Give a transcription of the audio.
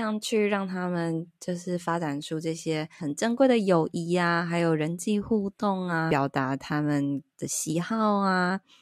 样去让他们就是发展出这些很珍贵的友谊呀，还有人际互动啊，表达他们的喜好啊，